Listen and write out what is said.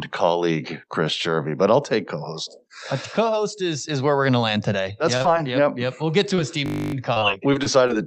colleague Chris Jervy, but I'll take co-host. A co-host is is where we're going to land today. That's yep, fine. Yep, yep, yep. We'll get to esteemed colleague. We've decided that